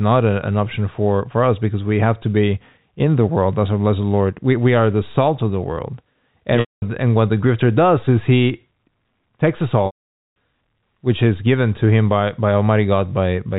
not a, an option for for us because we have to be in the world. That's our blessed Lord. We we are the salt of the world, and and what the grifter does is he takes the salt, which is given to him by by Almighty God by by